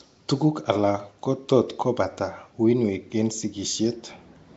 Tuguk alak ko tot kobata uinwek en sigishet